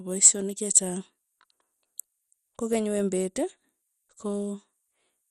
paishonik chechang. kokeny wembet, ko